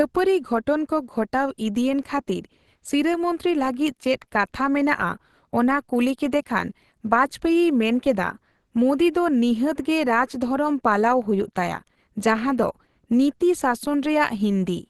ᱠᱷᱟᱹᱯᱟᱹᱨᱤ ᱜᱷᱚᱴᱚᱱ ᱠᱚ ᱜᱷᱚᱴᱟᱣ ᱤᱫᱤᱭᱮᱱ ᱠᱷᱟᱹᱛᱤᱨ ᱥᱤᱨᱟᱹᱢᱚᱱᱛᱨᱤ ᱞᱟᱹᱜᱤᱫ ᱪᱮᱫ ᱠᱟᱛᱷᱟ ᱢᱮᱱᱟᱜᱼᱟ ᱚᱱᱟ ᱠᱩᱞᱤ ᱠᱮᱫᱮ ᱠᱷᱟᱱ ᱵᱟᱡᱯᱮᱭᱤᱭ ᱢᱮᱱᱠᱮᱫᱟ, ᱢᱳᱫᱤ ᱫᱚ ᱱᱤᱦᱟᱹᱛ ᱜᱮ ᱨᱟᱡᱽᱫᱷᱚᱨᱚᱢ ᱯᱟᱞᱟᱣ ᱦᱩᱭᱩᱜ ᱛᱟᱭᱟ ᱡᱟᱦᱟᱸ ᱫᱚ ᱱᱤᱛᱤ ᱥᱟᱥᱚᱱ ᱨᱮᱭᱟᱜ ᱦᱤᱱᱫᱤ᱾